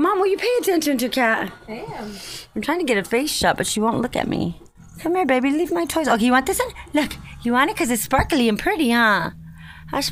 mom, will you pay attention to Cat? I am. I'm trying to get a face shot, but she won't look at me. Come here, baby. Leave my toys. Okay, oh, you want this one? Look, you want it because it's sparkly and pretty, huh? That's